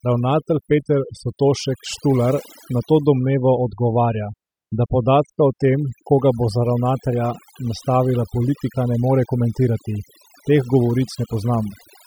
Ravnatelj Peter Sotošek Štular na to domnevo odgovarja, da podatka o tem, koga bo za ravnatelja "nastavila politika", ne more komentirati: "Teh govoric ne poznam.